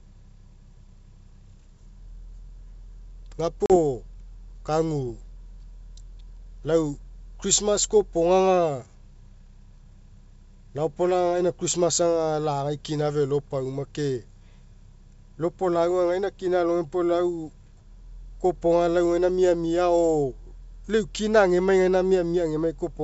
Gapuo kagu lau christma kopoga aga laopolaga aga againa christmas aga lagai kina felo pauma ke lau opoa'au aga gaina kina alogai pau lau kopoga lau gaina miamia lau eu kina agemai gaina miamia agemai kopoga